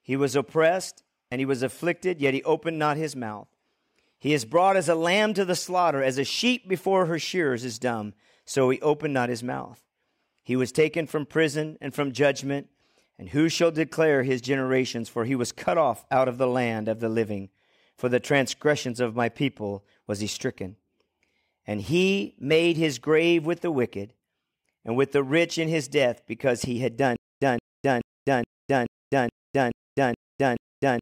He was oppressed and he was afflicted, yet he opened not his mouth. He is brought as a lamb to the slaughter, as a sheep before her shearers is dumb, so he opened not his mouth. He was taken from prison and from judgment, and who shall declare his generations? For he was cut off out of the land of the living. For the transgressions of my people was he stricken. And he made his grave with the wicked and with the rich in his death, because he had done